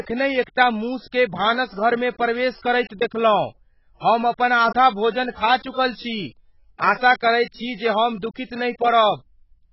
एखनहि एकटा मूसकेँ भानसघरमे प्रवेश करैत देखलहुँ। हम अपन आधा भोजन खा चुकल छी। आशा करैत छी जे हम दुखित नहि पड़ब ।